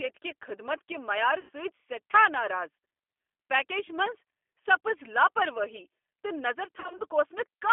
ییٚتہ کہ خدمت کہ معیارٕ سۭتۍ سٮ۪ٹھاہ ناراض۔ پیکیج منز سپٕز لاپروٲہی ، تہٕ نظر تھاونک اوس نہٕ